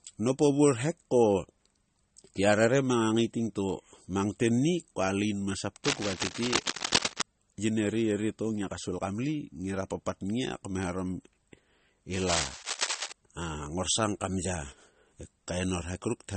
noup o vu rhek ko. kgia rere mang a ngaiting to mang tennik ko a lei nma sap tok va tete yin erie erieto ngiaka svil kam lei. ngera papat nngia kmehaorom ila-a-ngorsa kam ya. Kkaen o rehk ruk. ther